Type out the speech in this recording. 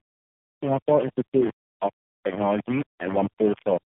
Singapore Institute of Technology and Whampoa South